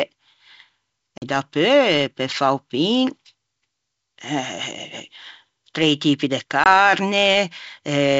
dapeu pe fâ o pin eh trei tipi de crne,